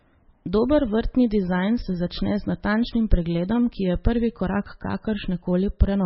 Dober vrtni dizajn se začne z natančnim pregledom, ki je prvi korak kakršne koli